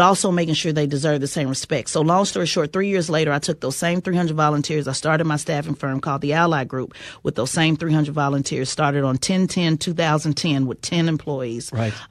also making sure they deserve the same respect. So long story short, three years years later, I took those same 300 volunteers. I started my staffing firm called the Ally Group with those same 300 volunteers. Started on 10 10 2010 with 10 employees. Right.